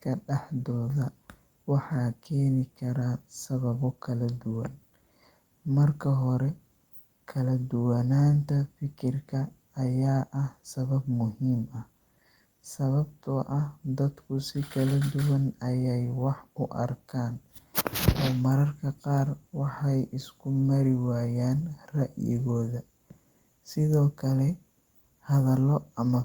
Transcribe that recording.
dhexdooda waxaa keeni kara sababo kala duwan. Marka hore, kala duwanaanta fikirka ayaa ah sabab muhiim ah, sababtoo ah dadku si kala duwan ayay wax u arkaan oo mararka qaar waxay isku mari waayaan ra’yigooda. Sidoo kale, hadhallo ama